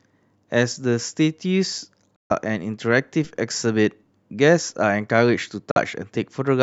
as the statues are an interactive exhibit guest are encouraged to touch and take photographs